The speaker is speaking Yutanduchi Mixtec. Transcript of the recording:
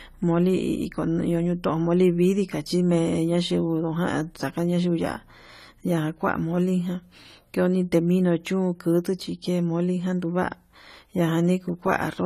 moli ikoño moli vidii, ikachime ihoño nonjuan takaña yuya'a ña'a kua moli ján kiuni teminu chún kuu nduchike molijan kuu va'a yani kuu kua arroz